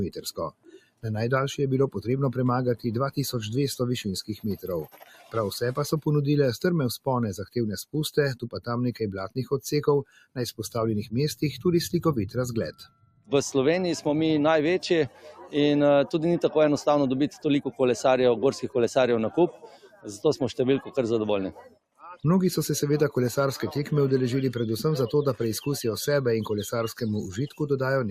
Na najdaljši je bilo potrebno premagati 2200 višinskih metrov. Prav vse pa so ponudile strme vzpone, zahtevne spuste, tu pa tam nekaj blatnih odsekov, na izpostavljenih mestih tudi slikovit razgled. V Sloveniji smo mi največji in eh, tudi ni tako enostavno dobiti toliko kolesarjev, gorskih kolesarjev na kup zato smo številko kar zadovoljni. Mnogi so se seveda kolesarske tekme udeležili predvsem zato, da preizkusijo sebe in kolesarskemu užitku dodajo